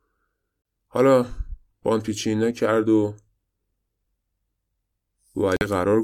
حالا باند پیچی نکرد و ولی قرار